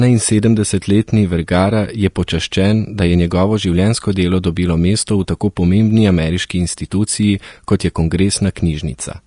Enainsedemdesetletni Vergara je počaščen, da je njegovo življenjsko delo dobilo mesto v tako pomembni ameriški instituciji, kot je Kongresna knjižnica.